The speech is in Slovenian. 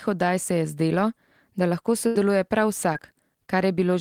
oddaj se je zdelo, da lahko sodeluje prav vsak, kar je bilo